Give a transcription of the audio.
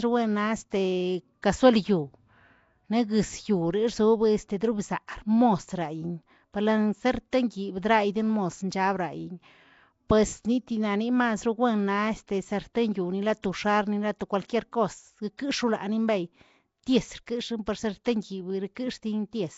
smasrubuena este kasueli iyu, neguesyo rezowe este drobzdraꞌ, mostrain parlansenk tenquiu draid de moschabrai, pues nítida nimas rowen naꞌ sartenyuꞌ latux̱ar nilatu cualquier kos ikuꞌux̱uꞌnalinbey tiesskix̱ porsertenkiu yixtinties.